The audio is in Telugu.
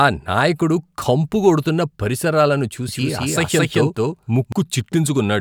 ఆ నాయకుడు కంపు కొడుతున్న పరిసరాలను చూసి అసహ్యంతో ముక్కు చిట్లించుకున్నాడు.